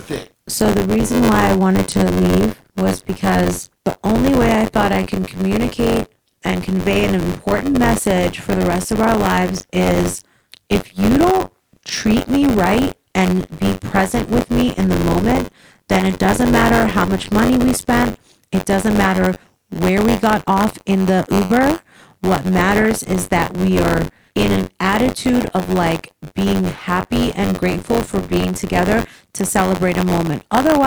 it. So the reason why I wanted to leave was because the only way I thought I can communicate and convey an important message for the rest of our lives is if you don't treat me right and be present with me in the moment, then it doesn't matter how much money we spent. It doesn't matter where we got off in the Uber. What matters is that we are in an attitude of like being happy and grateful for being together to celebrate a moment. Otherwise,